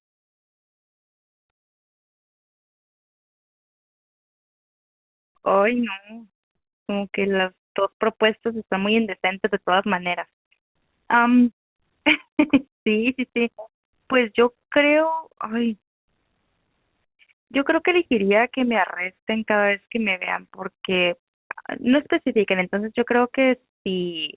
Ay, no, como que las dos propuestas están muy indecentes de todas maneras. Am, sí, sí, sí. Pues yo creo, ay. Yo creo que elegiría que me arresten cada vez que me vean porque ah, no especifican, entonces yo creo que si,